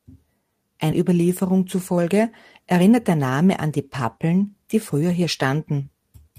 Einer Überlieferung zufolge erinnert der Name an die Pappeln, die früher hier standen.